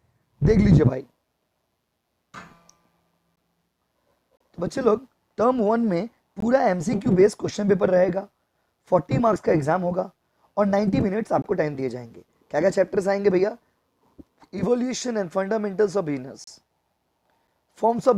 देख लीजिए भाई तो बच्चे लोग टर्म वन में पूरा एमसीक्यू बेस्ड क्वेश्चन पेपर रहेगा 40 मार्क्स का एग्जाम होगा और 90 मिनट्स आपको टाइम दिए जाएंगे क्या क्या चैप्टर्स आएंगे भैया evolution and fundamentals of business forms of